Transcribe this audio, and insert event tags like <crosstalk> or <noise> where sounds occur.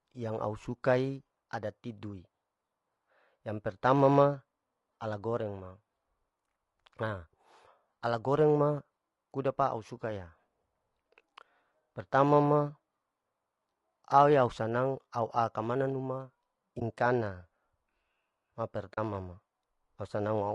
yang au sukai ada tidui yang pertama ma ala goreng ma, <hesitation> ala goreng ma kudapa au sukaya, pertama ma au ya sanang au kamana numa inkana, ma pertama ma, au sanang wau